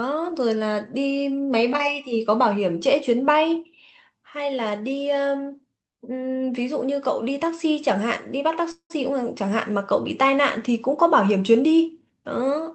đó rồi là đi máy bay thì có bảo hiểm trễ chuyến bay hay là đi um, ừm, ví dụ như cậu đi taxi chẳng hạn đi bắt taxi cũng là- chẳng hạn mà cậu bị tai nạn thì cũng có bảo hiểm chuyến đi đó